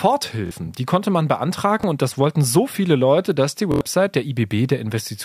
Die konnte man beantragen und das wollten so viele Leute, dass die Website der IBB, der Investitionsbank